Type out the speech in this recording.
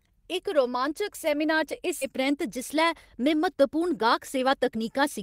इक रोमांचक सैमिनार च हिस्सा परैंत्त, जिसलै में म्हत्तवपूर्ण गाह्क सेवा तकनीकां